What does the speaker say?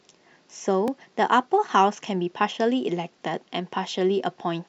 so the Upper House can be partially elected and partially appointed